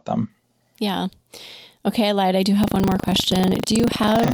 them. Yeah. Okay, I lied. I do have one more question. Do you have